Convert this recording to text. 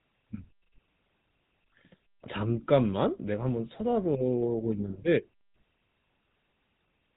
잠깐만, 내가 한번 찾아보고 있는데,